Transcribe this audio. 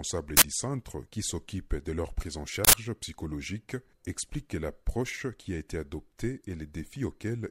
responsable du centre qui s'occupe de leur prise en charge psychologique, explique l'approche qui a été adoptée et les défis auxquels